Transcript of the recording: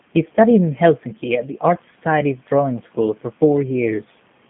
He studied in Helsinki at the Art Society's Drawing School for four years.